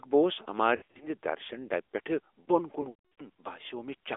بوس عمارژ ہنزِ درشن ڈبہِ پیٹھہٕ بۄن كُن وُچھان باسیو مے٘